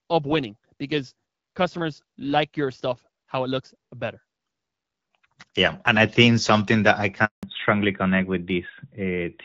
of winning because customers like your stuff how it looks better yeah and i think something that i can strongly connect with this uh,